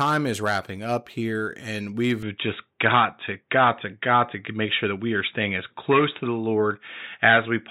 Time is wrapping up here and we've just got to, got to, got to make sure that we are staying as close to the Lord as we